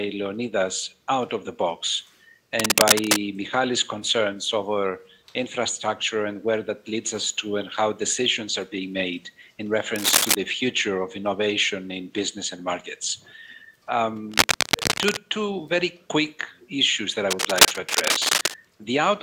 Leonidas out of the box, and by Michali's concerns over infrastructure and where that leads us to and how decisions are being made in reference to the future of innovation in business and markets. Um, two, two very quick issues that I would like to address. The out